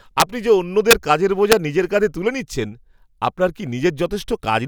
আপনি যে অন্যদের কাজের বোঝা নিজের কাঁধে তুলে নিচ্ছেন, আপনার কি নিজের যথেষ্ট কাজ